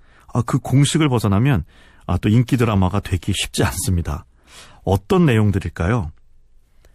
아, 그 공식을 벗어나면 아, 또 인기 드라마가 되기 쉽지 않습니다. 어떤 내용들일까요?